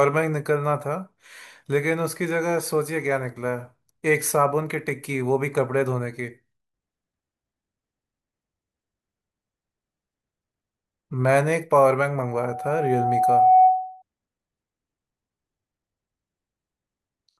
bank निकलना था लेकिन उसकी जगह सोचिए क्या निकला है एक साबुन की टिक्की वो भी कपड़े धोने की मैंने एक पावर बैंक मंगवाया था रियलमी का